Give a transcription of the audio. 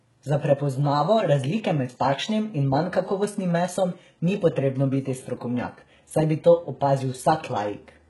Za prepoznavo razlike med takšnim in manj kakovostnim mesom ni potrebno biti strokovnjak, saj bi to opazil vsak laik.